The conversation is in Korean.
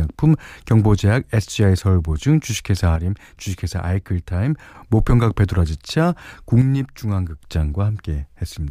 한국약품, 경보제약, SGI 서울보증, 주식회사 아림, 주식회사 아이클타임, 모평각 베드라지차, 국립중앙극장과 함께 했습니다.